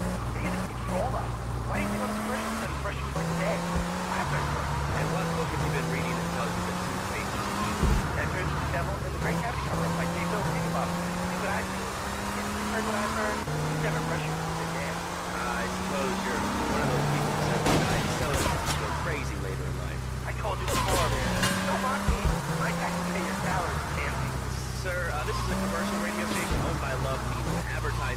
heard what i heard, you never brush your I suppose you're one of those people who said that I sell it go crazy later in life. I told you before, man. Don't mock me. My taxes pay your salary, Tansy. Sir, uh, this is a commercial radio station owned by Love Media. Advertising